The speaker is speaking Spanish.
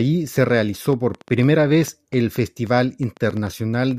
ahí se realizó por primera vez, el Festival Internacional